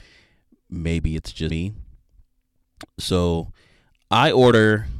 maybe it's just me so i order